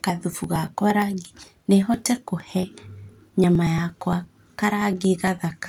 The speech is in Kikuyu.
gathubu gakwa rangi na ĩhote kũhe nyama yakwa karangi gathaka